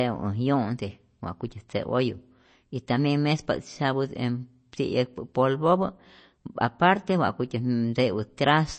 ntze'u äj yo'nte, wa'kutyät tze'oye' y tambien mespat syaput en ti'yäkpä polvopä aparte wa'kutyät ntze'u traste